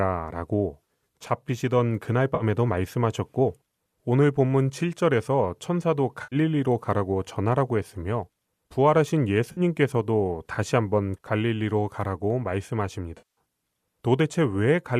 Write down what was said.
라고 잡히시던 그날 밤에도 말씀하셨고 오늘 본문 7절에서 천사도 갈릴리로 가라고 전하라고 했으며 부활하신 예수님께서도 다시 한번 갈릴리로 가라고 말씀하십니다. 도대체 왜